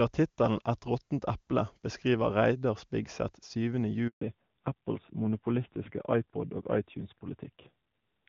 tittelen "Et råttent eple" beskriver Reidar Spigseth 7. juli Apples monopolistiske iPod- og iTunes-politikk.